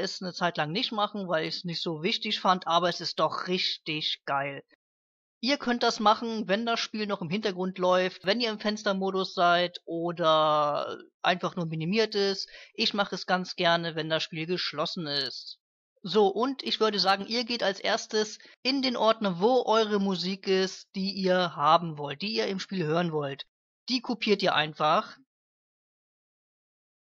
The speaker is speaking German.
es eine Zeit lang nicht machen, weil ich es nicht so wichtig fand, aber es ist doch richtig geil. Ihr könnt das machen, wenn das Spiel noch im Hintergrund läuft, wenn ihr im Fenstermodus seid oder einfach nur minimiert ist. Ich mache es ganz gerne, wenn das Spiel geschlossen ist. So, und ich würde sagen, ihr geht als erstes in den Ordner, wo eure Musik ist, die ihr haben wollt, die ihr im Spiel hören wollt. Die kopiert ihr einfach.